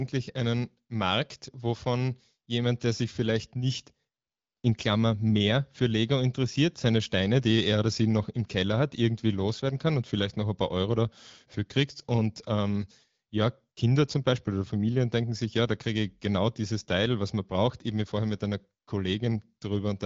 eigentlich einen Markt, wovon jemand, der sich vielleicht nicht in Klammer mehr für Lego interessiert, seine Steine, die er oder sie noch im Keller hat, irgendwie loswerden kann und vielleicht noch ein paar Euro dafür kriegt und ähm, ja, Kinder zum Beispiel oder Familien denken sich, ja, da kriege ich genau dieses Teil, was man braucht. Ich habe mich vorher mit einer Kollegin darüber